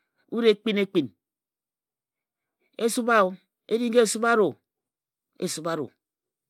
wut e kpin ekpin. e subha-o e ri nga e subha wut-o e subha